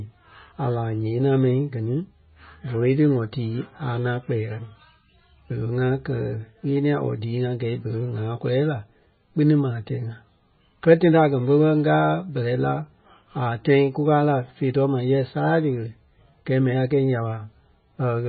A laa ǹyee naaŋ mɛi, gɛ ni vóloi ti wɔ tii a naa kpɛɛ ka ti. Mɛni ɓé ŋa kɛ ɣeniɛ or dii ŋa gɛ̀i berei ɓé ŋaa kɔlɛ la kpini ma tɛɛ-ŋa. Kɛ́lɛ tãi ti a kɛ̀ ḿve bɛ ŋ́gaa bɛrɛ la aa tãi kukaa la fíi-tɔɔ ma yɛ saladɛ ɣele gɛi mɛni a kɛ̂i nya ɓa ɣele-wala